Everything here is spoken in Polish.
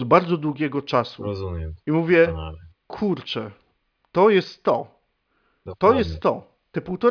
bardzo długiego czasu. Rozumiem. I mówię, kurczę, to jest to. Dokładnie. To jest to. Te półtorej